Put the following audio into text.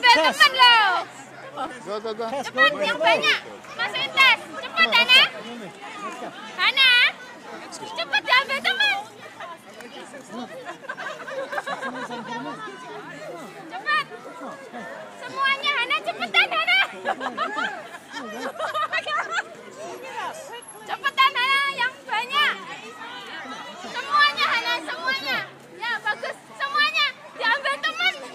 teman lo. Cepat yang banyak. Masukin tas. Cepat, Hana. Hana. Cepat diambil teman. Cepat. Semuanya, Hana. Cepetan, Hana.